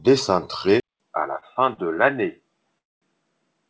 décintrées à la fin de l'année.